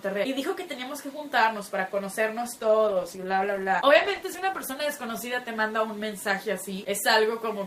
Monterrey. Y dijo que teníamos que juntarnos para conocernos todos y bla, bla, bla. Obviamente si una persona desconocida te manda un mensaje así, es algo como